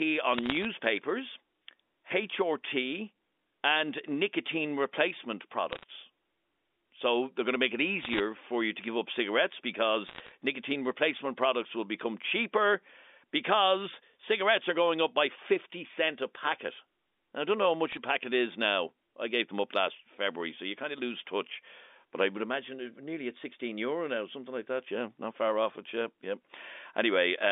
on newspapers, HRT, and nicotine replacement products. So they're going to make it easier for you to give up cigarettes because nicotine replacement products will become cheaper because cigarettes are going up by 50 cent a packet. I don't know how much a packet is now. I gave them up last February, so you kind of lose touch. But I would imagine it nearly at 16 euro now, something like that. Yeah, not far off it. Yeah, yeah. Anyway,